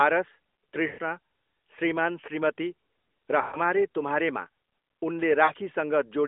पारस, तृष्णा, श्रीमान श्रीमती र हमारे तुम्हारेमा उनले राखीसँग जोडी